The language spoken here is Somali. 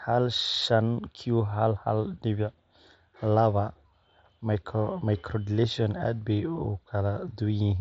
hal shan q hal hal dibic labaa microdeletion aad bay u kala duwan yihiin.